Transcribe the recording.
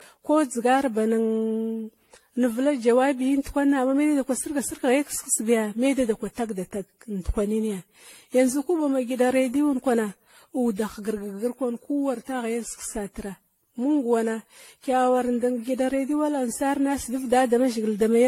ko dzigarba vila jawabiyin ndagiba kwanna ma maya dadakw siraasir ghaya kiskis biya, maya dadakwa tagdatag kekwanna bi, yanzu ku bama gidan-redeu kwana udah ba girgagir arta ghaya kiskisatira, mung wanna kyawar nde radio al-ansarna a sidiv damazhigil kwana ma